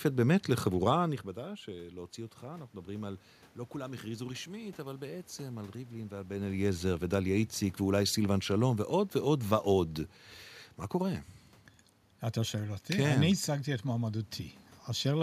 באמת לחבורה נכבדה שלהוציא אותך, אנחנו מדברים על, לא כולם הכריזו רשמית, אבל בעצם על ריבלין ועל בן אליעזר ודליה איציק ואולי סילבן שלום ועוד ועוד ועוד. מה קורה? אתה שואל אותי? כן. אני הצגתי את מועמדותי. אשר